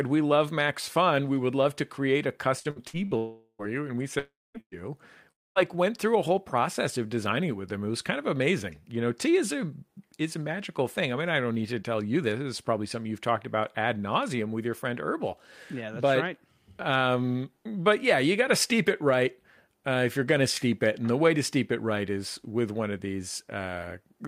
We love Max Fun. We would love to create a custom tea blend for you. And we said, Thank you like went through a whole process of designing it with them. It was kind of amazing. You know, tea is a it's a magical thing. I mean, I don't need to tell you this. This is probably something you've talked about ad nauseum with your friend Herbal. Yeah, that's but, right. Um, but yeah, you got to steep it right. Uh, if you're going to steep it, and the way to steep it right is with one of these uh,